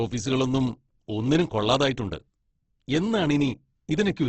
ഓഫീസുകളൊന്നും ഒന്നിനും കൊള്ളാതായിട്ടുണ്ട്, എന്നാണ് ഇനി ഇതിനൊക്കെ